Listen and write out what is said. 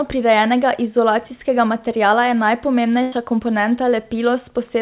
prirejenega izolacijskega materiala je najpomembnejša komponenta lepilo s posebno